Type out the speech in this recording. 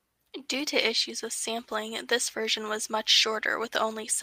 Due to issues with sampling, this version was much shorter with only